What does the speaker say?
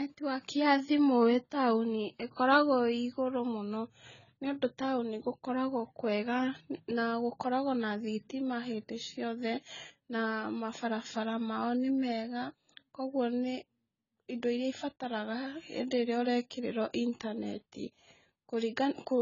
Netĩwaki ya thimu wĩ taũni ĩkoragwo ĩ ĩgũrũ mũno, nĩ ũndũ taũni gũkoragwo kwega na gũkoragwo na thitima hĩndĩ ciothe na mabarabara mao nĩ mega, ũguo indo irĩa ibataraga hindĩ ĩrĩa ũrekĩrĩrwo intaneti